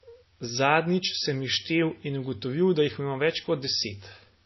Zadnjič sem jih štel in ugotovil, da jih imam več kot deset.